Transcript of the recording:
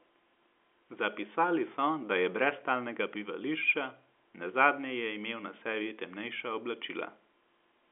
Zapisali so, da je brez stalnega bivališča, nazadnje je imel na sebi temnejša oblačila.